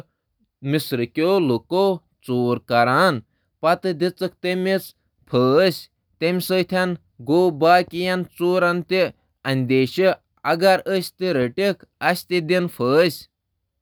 تہٕ کوٚرُن أمِس پھٲنٛسی دِتھ مٲرِتھ۔